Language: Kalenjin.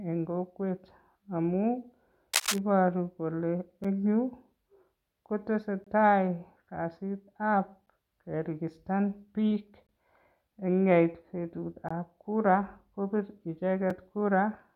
eng kokwet amu ibaru kole eng yu kotesetai kasitab geregistan bik si ndait betutab kura